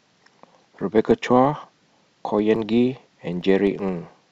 Rebecca Chua Khor Ean Ghee and Jerry Ng